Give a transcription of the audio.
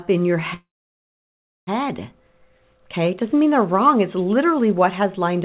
in your head? Okay, it doesn't mean they're wrong. It's literally what has lined